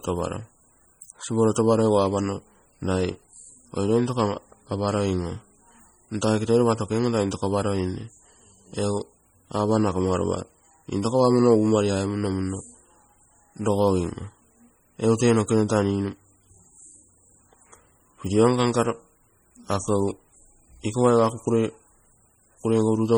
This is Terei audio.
siporotoparo. Siporotoparo egu apanno rai oiro into aparoin oo tau aike ti lopa token oo taa intoko aparoimne egu apanno ako mau lopa intoko apamonno uuma riaimunno munno rogogim. Egu tee nokekene taa ninu video nkankaro, ako egu ee kopiro paigu kukurei nko, paato nko, urugito